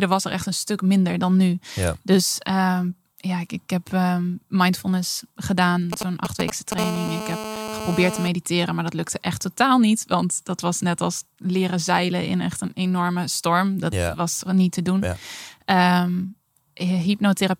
was er echt een stuk minder dan nu. Ja. Dus ehm, ja, ik, ik heb ehm, mindfulness gedaan, zo'n achtweekse training. Ik heb geprobeerd te mediteren, maar dat lukte echt totaal niet. Want dat was net als leren zeilen in echt een enorme storm. Dat yeah. was niet te doen. Ehm, eh, hypnotherapie